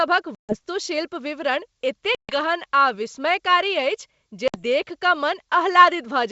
वास्तुशिल्प विवरण एतेक गहन आ विस्मयकारी अछि जे देखि कऽ मन आह्लादित भऽ